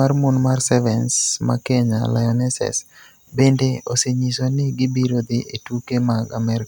mar mon mar Sevens, ma Kenya Lionesses, bende osenyiso ni gibiro dhi e tuke mag Amerka